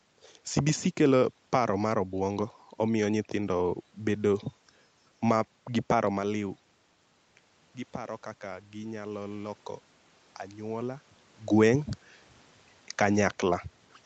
CBC kelo paro mar obuongo omiyo nyithindo bedo ma gi paro maliw, giparo kaka ginyalo loko anyuola gweng' kanyakla.